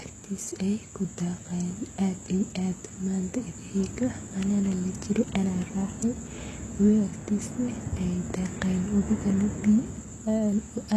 agtiisa ee ku daaqayaan